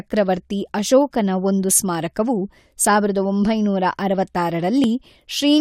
ಚಕ್ರವರ್ತಿ ಅಶೋಕನ ಒಂದು ಸ್ಮಾರಕವು ಸಾವಿರದ ಒಂಬೈನೂರ ಅರವತ್ತಾರರಲ್ಲಿ